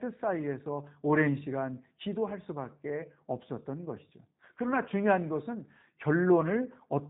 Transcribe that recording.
뜻 사이에서 오랜 시간 기도할 수밖에 없었던 것이죠. 그러나 중요한 것은 결론을